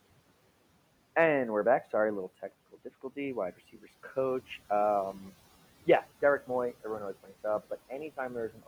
And we're back. Sorry, little technical difficulty. Wide receivers coach. Um, yeah, Derek Moye, everyone always brings up, but anytime there's an